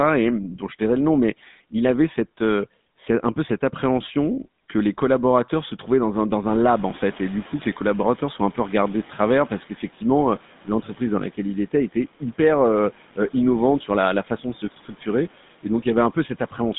et dont je dirais le nom, mais il avait cette, cette un peu cette appréhension que les collaborateurs se trouvaient dans un, dans un lab en fait et du coup que les collaborateurs soient un peu regardés de travers parce qu'effectivement euh, l'entreprise dans laquelle il était était hyper euh, euh, innovante sur la, la, façon de se structurer et donc il y avait un peu cette appréhension